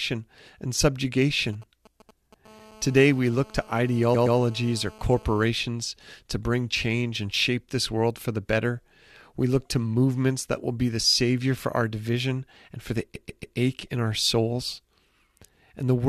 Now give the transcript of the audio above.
and subjugation. Today, we look to ideologies or corporations to bring change and shape this world for the better. We look to movements that will be the savior for our division and for the ache in our souls. And the